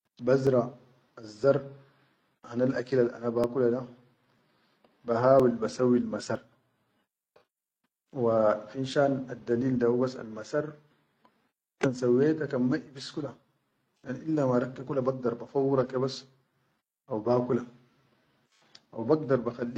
bazra azzar hanal akil ana ba kula da, ba hawil ba sawwil masar wa finshan addalil da hubas al masar kan sawweta kan ma yibis kula, kan hinna warak ke kula bagdar ba fawwura ke bas haw ba kula. Haw bagdar ba khali